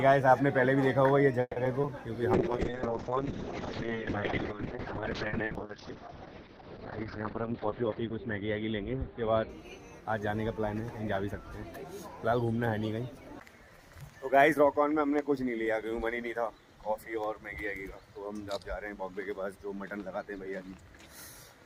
guys आपने पहले भी देखा होगा ये जगह को क्योंकि हम पहुंच गए हैं रॉक पॉन अपने भाई की दुकान पे हमारे फ्रेंड हैं बहुत अच्छे गाइस यहाँ पर हम कॉफ़ी वॉफ़ी कुछ मैगी वैगी लेंगे उसके बाद आज जाने का प्लान है कहीं जा भी सकते हैं फिलहाल घूमना है नहीं कहीं तो गाइस रॉक ऑन में हमने कुछ नहीं लिया क्योंकि मन ही नहीं था कॉफ़ी और मैगी वैगी का तो हम जब जा रहे हैं बॉम्बे के पास जो मटन लगाते हैं भैया जी